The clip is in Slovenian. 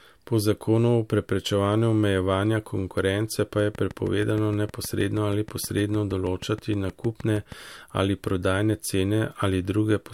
Po zakonu o preprečevanju omejevanja konkurence pa je prepovedano neposredno ali posredno določati nakupne ali prodajne cene ali druge